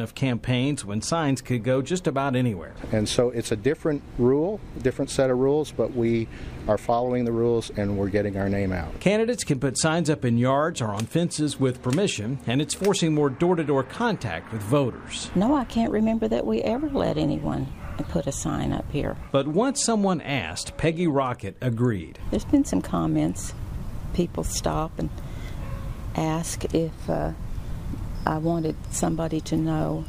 of campaigns when signs could go just about anywhere. And so it's a different rule, different set of rules, but we are following the rules and we're getting our name out. Candidates can put signs up in yards or on fences with permission, and it's forcing more door-to-door -door contact with voters. No, I can't remember that we ever let anyone put a sign up here. But once someone asked, Peggy Rocket agreed. There's been some comments. People stop and ask if uh, I wanted somebody to know